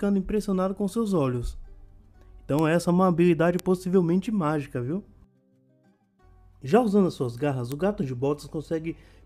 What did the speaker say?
ficando impressionado com seus olhos. Então essa é uma habilidade possivelmente mágica, viu? Já usando as suas garras, o gato de botas consegue